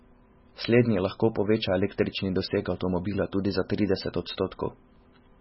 Slednji lahko poveča električni doseg avtomobila tudi za trideset odstotkov.